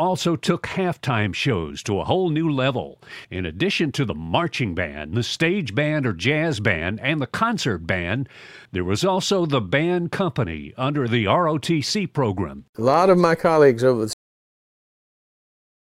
also took halftime shows to a whole new level. In addition to the marching band, the stage band or jazz band, and the concert band, there was also the band company under the ROTC program. A lot of my colleagues over the just